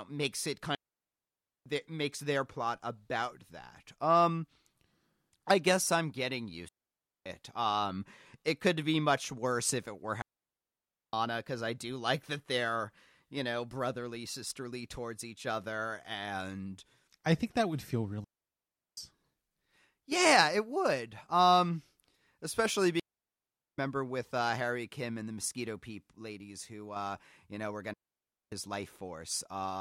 makes it kind makes their plot about that. Um, I guess I'm getting used it. Um, it could be much worse if it were B'Elanna because I do like that they're, you know, brotherly, sisterly towards each other. And I think that would feel really Yeah, it would. Um, especially remember with uh, Harry Kim and the Mosquito Peep ladies, who uh, you know were going his life force. Um,